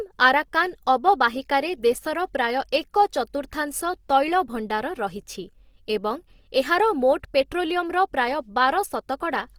Arakan ଅବବାହିକାରେ ଦେଶର ପ୍ରାୟ ଏକ ଚତୁର୍ଥାଂଶ ତୈଳ ଭଣ୍ଡାର ରହିଛି ଏବଂ ଏହାର ମୋଟ ପେଟ୍ରୋଲିୟମର ପ୍ରାୟ ବାର ଶତକଡ଼ା